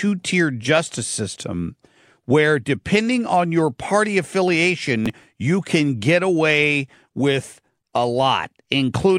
two tiered justice system where, depending on your party affiliation, you can get away with a lot, including